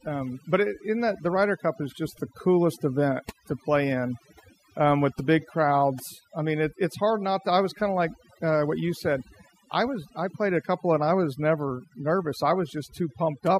Um, but it, in that, the Ryder Cup is just the coolest event to play in um, with the big crowds. I mean, it, it's hard not to. I was kind of like uh, what you said. I was I played a couple and I was never nervous. I was just too pumped up